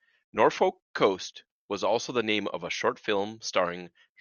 "Norfolk Coast" was also the name of a short film starring